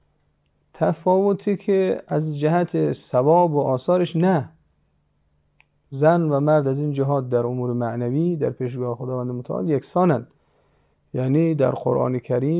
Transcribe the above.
تفاوتی که از جهت ثواب و آثارش نه زن و مرد از این جهات در امور معنوی در پیشگاه خداوند متعال یکسانند یعنی در قرآن کریم